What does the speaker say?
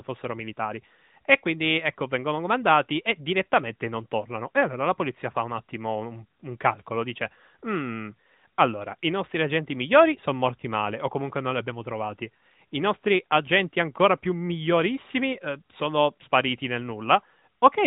fossero militari. E quindi ecco, vengono comandati e direttamente non tornano. E allora la polizia fa un attimo un, un calcolo, dice mmm allora, i nostri agenti migliori sono morti male, o comunque non li abbiamo trovati. I nostri agenti ancora più migliorissimi eh, sono spariti nel nulla. Ok,